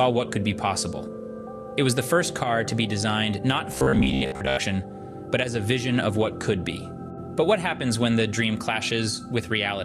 what could be possible. It was the first car to be designed not for immediate production, but as a vision of what could be. But what happens when the dream clashes with reality?